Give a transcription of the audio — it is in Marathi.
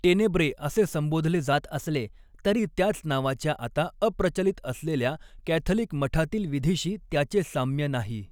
टेनेब्रे असे संबोधले जात असले तरी त्याच नावाच्या आता अप्रचलित असलेल्या कॅथलिक मठातील विधीशी त्याचे साम्य नाही.